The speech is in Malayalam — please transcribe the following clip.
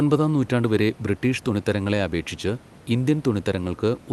പത്തൊൻപതാം നൂറ്റാണ്ട് വരെ ബ്രിട്ടീഷ് തുണിത്തരങ്ങളെ അപേക്ഷിച്ച് ഇന്ത്യൻ തുണിത്തരങ്ങൾക്ക്